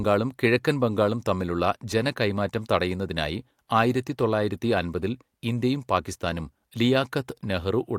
ബംഗാളും കിഴക്കൻ ബംഗാളും തമ്മിലുള്ള ജനകൈമാറ്റം തടയുന്നതിനായി ആയിരത്തി തൊള്ളായിരത്തി അമ്പതിൽ ഇന്ത്യയും പാകിസ്ഥാനും ലിയാഖത്ത്, നെഹ്റു